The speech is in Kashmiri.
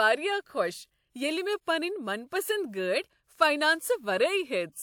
واریاہ خوش ییلِہ مےٚ پنٕنۍ من پسند گٲڑۍ فاینانسہٕ ورٲیی ہیٔژ ۔